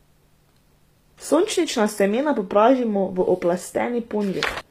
Sončnična semena popražimo v oplasteni ponvi.